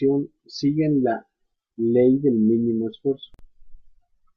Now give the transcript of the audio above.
siguen la "ley del mínimo esfuerzo".